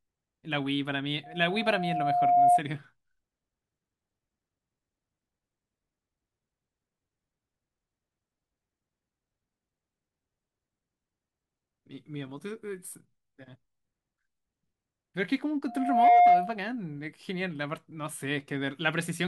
la Wii para mí. La Wii para mí es lo mejor, en serio. Mi, Miyamoto es- Pero es que es como un control remoto, es bacán, es genial. La part- no sé, es que de- la precisión